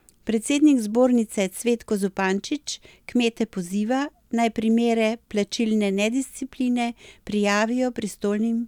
Predsednik zbornice Cvetko Zupančič kmete poziva, naj primere plačilne nediscipline prijavijo pristojnim